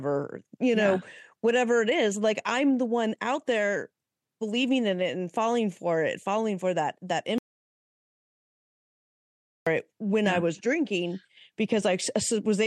whatever. You know, yeah. whatever it is. Like I'm the one out there believing in it and falling for it, falling for that that it when yeah. I was drinking because I was